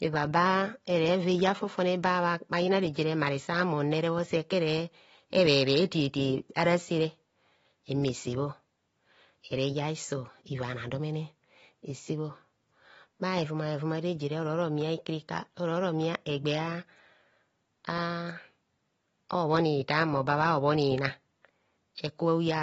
eva ba fofone babha yina reje remare sa mumne se kere bhe bhe etietie ara sere ehumo esebho ere ya hiso evana domene esebho bha hevuma hevum are jere ororo mia ikarika ororo mia egbea a obhonitar mmo ba bha obhonina eku bha uya